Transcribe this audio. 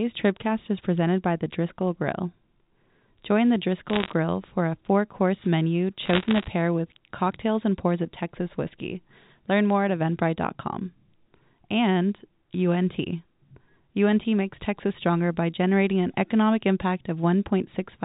Tribcast is presented by the Driskill Grill. Join the Driskill Grill for a four course menu chosen to pair with cocktails and pours of Texas whiskey. Learn more at eventbrite.com. And UNT. UNT makes Texas stronger by generating an economic impact of $1.65